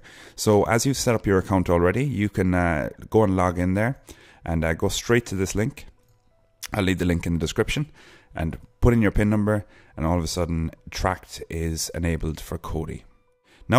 So as you've set up your account already, you can uh, go and log in there and uh, go straight to this link. I'll leave the link in the description and put in your pin number and all of a sudden Trakt is enabled for Kodi. Now